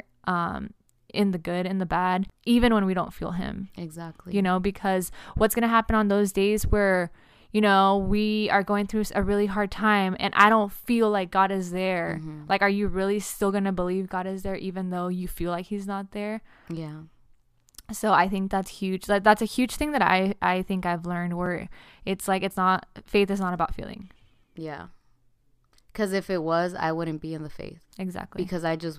um in the good and the bad, even when we don't feel Him. Exactly. You know, because what's going to happen on those days where, you know, we are going through a really hard time and I don't feel like God is there? Mm-hmm. Like, are you really still going to believe God is there even though you feel like He's not there? Yeah. So I think that's huge. Like that's a huge thing that I, I think I've learned where it's like, it's not, faith is not about feeling. Yeah. Because if it was, I wouldn't be in the faith. Exactly. Because I just